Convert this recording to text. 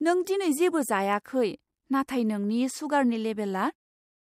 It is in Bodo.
नों दिनै जेबो जायाखै, नाथाय नोंनि सुगारनि लेबेलआ नर्माल!